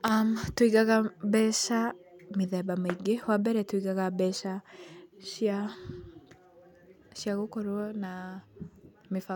Tũigaga mbeca mĩthemba mĩingĩ, wa mbere tũigaga mbeca cia gũkorwo na mĩbango